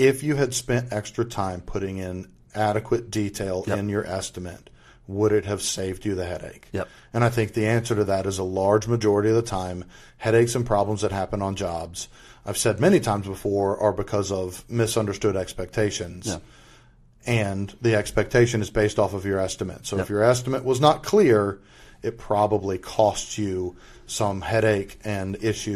if you had spent extra time putting in adequate detail yep. in your estimate would it have saved you the headache yep and i think the answer to that is a large majority of the time headaches and problems that happen on jobs i've said many times before are because of misunderstood expectations yep. and the expectation is based off of your estimate so if your estimate was not clear it probably costs you some headache and issues